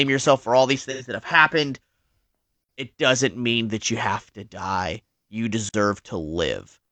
yourself for all these things that have happened, it doesn't mean that you have to die. You deserve to live.